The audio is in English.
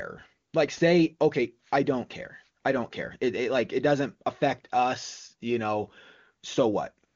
like say okay i don't care i don't care it, it like it doesn't affect us you know so what